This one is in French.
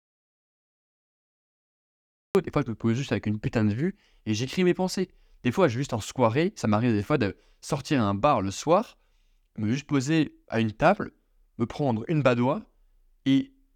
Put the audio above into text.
voyage, des fois je me pose juste avec une putain de vue et j'écris mes pensées. Des fois, juste en soirée, ça m'arrive des fois de sortir à un bar le soir, me juste poser à une table, me prendre une badoie et